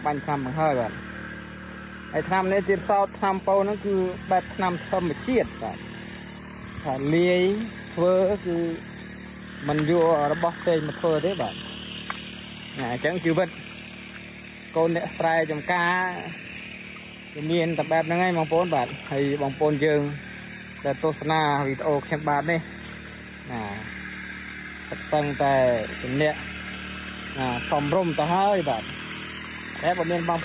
បាញ់ឆ្នាំមកហើយបាទហើយឆ្នាំនេះទៀតសោតឆ្នាំពោហ្នឹងគឺបែបឆ្នាំធម្មជាតិបាទថាលាយធ្វើគឺមិនយករបស់ផ្សេងមកធ្វើទេបាទណាអញ្ចឹងជីវិតកូនអ្នកស្រែចំការវាមានតែបែបហ្នឹងឯងបងប្អូនបាទហើយបងប្អូនយើងដែលទស្សនាវីដេអូខ្ញុំបាទនេះណាសិតសឹងតែជំនះណាសំរុំទៅហើយបាទតែបើមានបង